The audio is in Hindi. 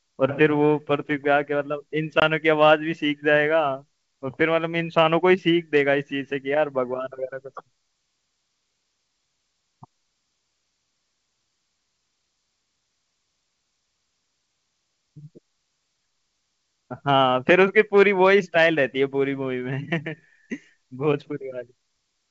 और फिर वो पृथ्वी पे आके मतलब इंसानों की आवाज भी सीख जाएगा और फिर मतलब इंसानों को ही सीख देगा इस चीज से कि यार भगवान वगैरह कुछ हाँ फिर उसकी पूरी वही स्टाइल रहती है पूरी मूवी में भोजपुरी